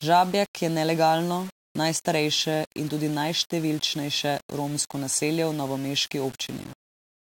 Žabjak je nelegalno, najstarejše in tudi najštevilčnejše romsko naselje v novomeški občini.